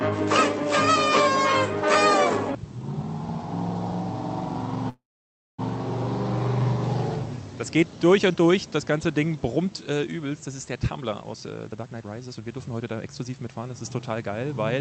Das geht durch und durch, das ganze Ding brummt äh, übelst. Das ist der Tumblr aus äh, The Dark Knight Rises und wir dürfen heute da exklusiv mitfahren. Das ist total geil, weil